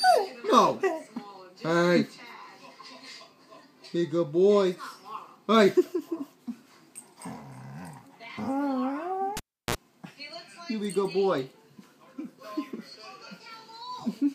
No. Hey. Be a good boy. Hey. You be a good boy.